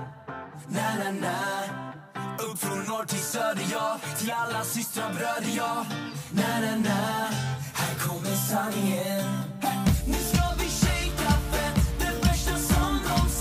na-na-na upp från norr till söder, ja Till alla systrar, bröder, ja Na-na-na, här kommer sanningen